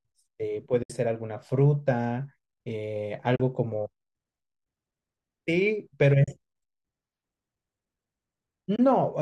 este, puede ser alguna fruta, eh, algo como... Sí, pero No,